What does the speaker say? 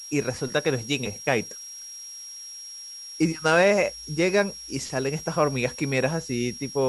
y resulta que no es Jin, es Kite. Y de una vez llegan y salen estas hormigas quimeras así, tipo